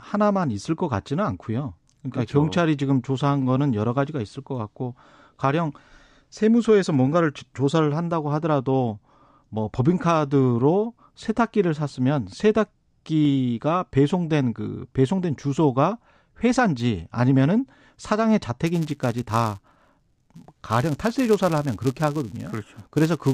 하나만 있을 것 같지는 않고요. 그러니까 그렇죠. 경찰이 지금 조사한 거는 여러 가지가 있을 것 같고 가령 세무서에서 뭔가를 조사를 한다고 하더라도 뭐 법인카드로 세탁기를 샀으면 세탁 기가 배송된 그 배송된 주소가 회사인지 아니면은 사장의 자택인지까지 다 가령 탈세 조사를 하면 그렇게 하거든요. 그렇죠. 그래서